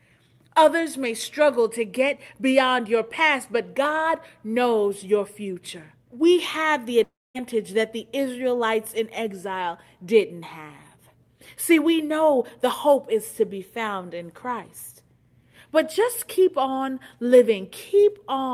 Others may struggle to get beyond your past, but God knows your future. We have the advantage that the Israelites in exile didn't have. See, we know the hope is to be found in Christ. But just keep on living, keep